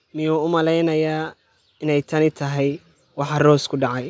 Miyuu u malaynayaa inay tani tahay waxa Rose ku dhacay?